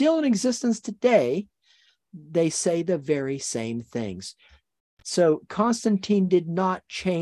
in existence today, they say the very same things. So Constantine did not change